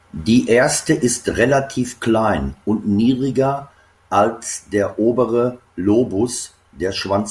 Die erste ist relativ klein und niedriger als der obere Lobus der